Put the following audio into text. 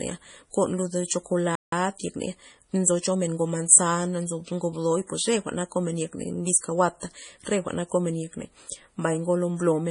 kon lud echokolat yekney nzo cho men ngo manzana nzo cho ngo bdoy pues re jwa'na komen yekney mbiz caguata re jwa'na komen yekney mbay ngo mblo men